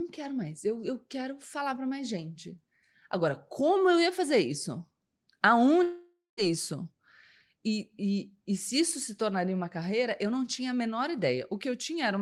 quero mais. Eu, eu quero falar para mais gente. Agora, como eu ia fazer isso? Aonde isso? E, e, e se isso se tornaria uma carreira, eu não tinha a menor ideia. O que eu tinha era